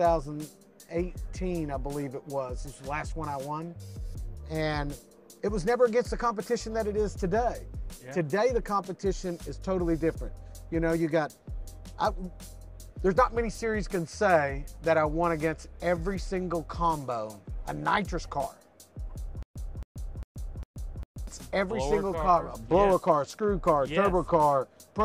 2018, I believe it was. It's the last one I won. And it was never against the competition that it is today. Yeah. Today, the competition is totally different. You know, you got, I, there's not many series can say that I won against every single combo. A nitrous car against every blower single car, car blower car, screw car, yes. turbo car, pro